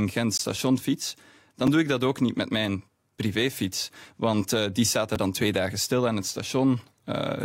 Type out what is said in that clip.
Gent station fiets, dan doe ik dat ook niet met mijn privéfiets. Want eh, die staat er dan twee dagen stil aan het station. Eh,